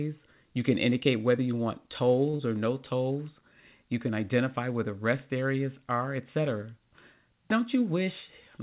you can indicate whether you want tolls or no tolls. You can identify where the rest areas are, etc. Don't you wish